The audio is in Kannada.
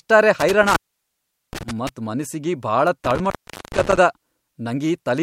ಯಷ್ಟರೇ ಮತ್ ಮನಸ್ಸಿಗಿ ಭಾಳ ನಂಗೀ